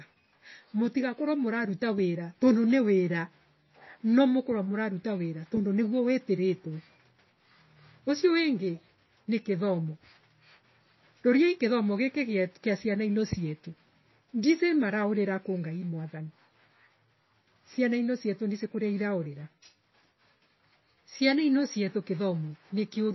Mutigakorwe muraruta wira tondu ni wira no mukurwe muranita wira tondo niguo witiritwe. Ucio wingi ni kithomo; roriai kithomo giki gie Giciana ina cietu. Ndicii maraurira kuu nagi mwathani ciana ino cietu ndici kuria iraurira. Ciana ino cietu githomo nikuuru